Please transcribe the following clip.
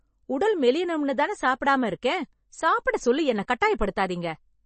உடல் மெலியணும்னுதான சாப்பிடாம இருக்கேன், சாப்பிடசொல்லி என்ன கட்டாயப்படுத்தாதீங்க...